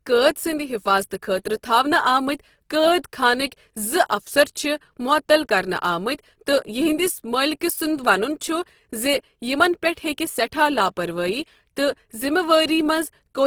قۭدۍ سٕنٛدِ حفاضتہٕ خٲطرٕ تھاونہٕ آمٕتۍ قۭدۍ خانٕکۍ زٕ افسر چھِ معطل کرنہٕ آمٕتۍ تہٕ یِہنٛدِس مٲلِکہٕ سنٛد ونن چھ ز یمن پٮ۪ٹھ ہیٚکہِ سٮ۪ٹھا لاپروٲیی تہٕ ذِمہٕ وٲری منٛز